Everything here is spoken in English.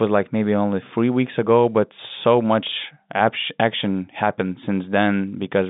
was like maybe only three weeks ago, but so much action happened since then because